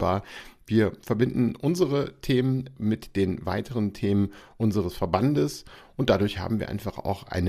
wir verbinden unsere Themen mit den weiteren Themen unseres Verbandes und dadurch haben wir einfach auch eine